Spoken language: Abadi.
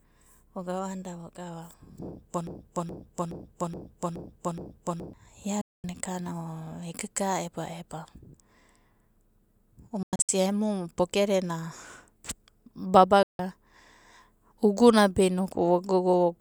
vogavanda, vogava, Ia ganda vegaga ebaeba. Oma sia emu pokete na babaga. Ugunabe inoku vogogo